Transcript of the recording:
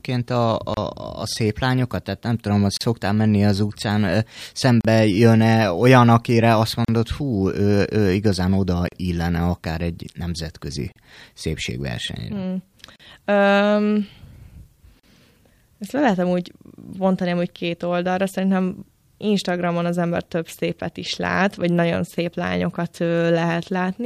egyébként a, a, a szép lányokat? Tehát nem tudom, hogy szoktál menni az utcán, szembe jön-e olyan, akire azt mondod, hú, ő, ő igazán oda illene akár egy nemzetközi szépségversenyre? Hmm. Um, ezt le lehet úgy vontani úgy két oldalra. Szerintem Instagramon az ember több szépet is lát, vagy nagyon szép lányokat lehet látni,